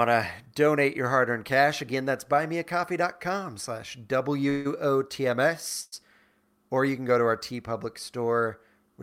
want to donate your hard-earned cash, again, that's buymeacoffee.com slash W-O-T-M-S. Or you can go to our TeePublic store,